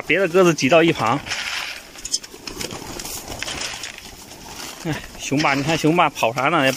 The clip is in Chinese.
别的鸽子挤到一旁。熊爸，你看熊爸跑啥呢？也